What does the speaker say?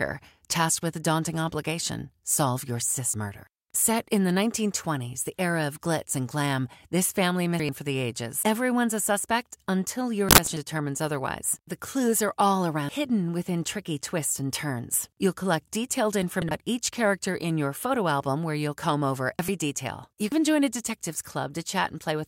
tasked with a daunting obligation solve your sister's murder. Set in the 1920s, the era of glitz and glam, this family mystery for the ages. Everyone's a suspect until your determines otherwise. The clues are all around hidden within tricky twists and turns. You'll collect detailed information each character in your photo album where you'll comb over detail. You even join a detectives club to chat and play with